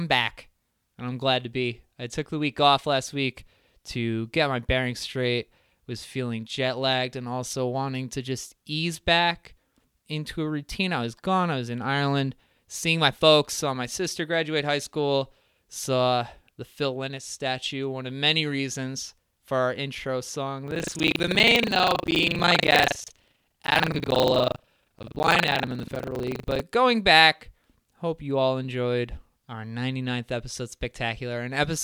back, and I'm glad to be. I took the week off last week to get my bearings straight, was feeling jet lagged, and also wanting to just ease back into a routine. I was gone, I was in Ireland, seeing my folks, saw my sister graduate high school, saw the Phil Lynott statue, one of many reasons for our intro song this week. The main, though, being my guest, Adam Gogola of Blind Adam in the Federal League. But going back, hope you all enjoyed our 99th episode spectacular and episode